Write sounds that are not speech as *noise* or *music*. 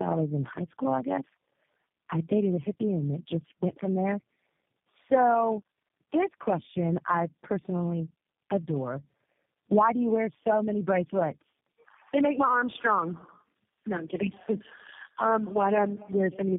I was in high school, I guess. I dated a hippie and it just went from there. So, this question I personally adore. Why do you wear so many bracelets? They make my arms strong. No, I'm kidding. *laughs* um, why do I wear so many